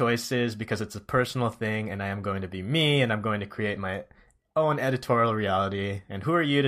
choices because it's a personal thing and I am going to be me and I'm going to create my own editorial reality. And who are you to